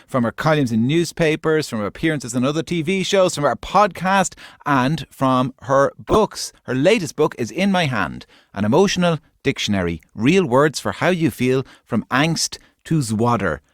from her columns in newspapers, from her appearances on other TV shows, from her podcast, and from her books. Her latest book is In My Hand An Emotional Dictionary Real Words for How You Feel From Angst to Zwodder.